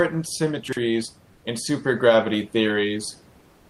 symmetries in supergravity theories.